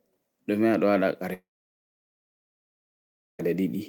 Ɗume a ɗo waɗa ha karce nyalaaɗe ɗiɗi